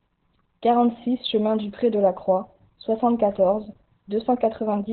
quarante-six chemin du Pre de la Croix, soixante-quatorze, deux cent quatre-vingt-dix